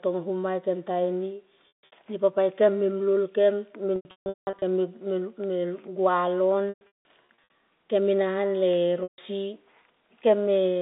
tong hum ma kem ta ini nepap ai kem me mlol kem mentonga me gua lon. Kem me ra han le rosi kem me